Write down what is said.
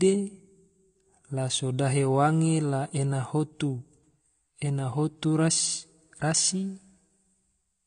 la so dahe wange la ena hotu, ena hotu rasi